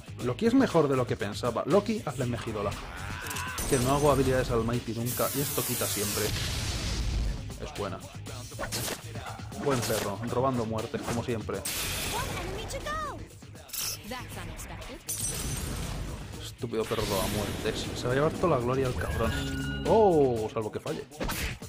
Loki es mejor de lo que pensaba. Loki, hazle Mejidola. Que no hago habilidades al Mighty nunca y esto quita siempre. Es buena. Buen perro, robando muertes, como siempre. Estúpido perro roba muertes. Se va a llevar toda la gloria al cabrón. ¡Oh! Salvo que falle.